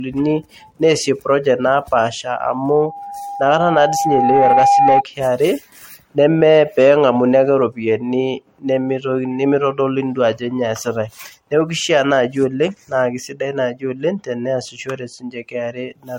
neesie project napaasha amu inakata naadoi sii ninche esidanu orkasi le KRA nemepeeng'amuni ake iropiyiani nemeitodoluni ajo nyoo eesitai neeku keishia naaji oleng teneesishore sii ninche KRA